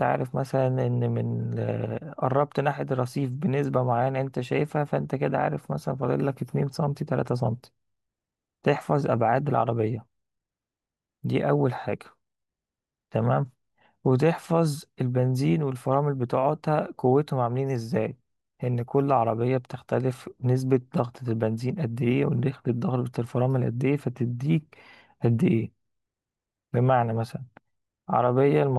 عارف مثلا ان من آه، قربت ناحيه الرصيف بنسبه معينه انت شايفها فانت كده عارف مثلا فاضل لك 2 سم 3 سم تحفظ ابعاد العربيه دي اول حاجه تمام وتحفظ البنزين والفرامل بتوعتها قوتهم عاملين ازاي ان كل عربية بتختلف نسبة ضغطة البنزين قد ايه ونسبة ضغطة الفرامل قد ايه فتديك قد ايه بمعنى مثلا عربية